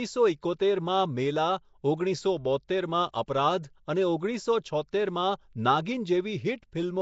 ઓગણીસસો એકોતેરમાં 'મેલા', ઓગણીસસો બોત્તેરમાં 'અપરાધ' અને ઓગણીસસો છોત્તેરમાં 'નાગિન' જેવી હિટ ફિલ્મો